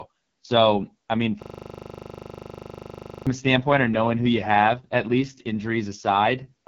So, I mean, from a standpoint of knowing who you have, at least injuries aside,